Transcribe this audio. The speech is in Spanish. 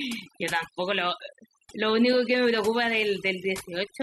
Yo tampoco lo, lo único que me preocupa del, del 18